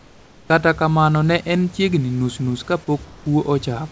Kata kamano, ne en chiegni nus nus kapok kuo ochako.